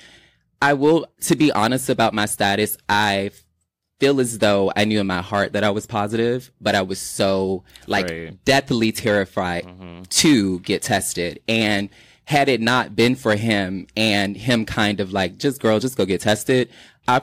I will, to be honest about my status, I feel as though I knew in my heart that I was positive, but I was so like right. deathly terrified mm-hmm. to get tested. And had it not been for him and him kind of like, just girl, just go get tested, I